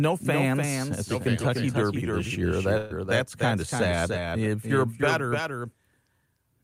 that? No fans at the no Kentucky fans. Derby this year. That that's kind of sad. If you're better,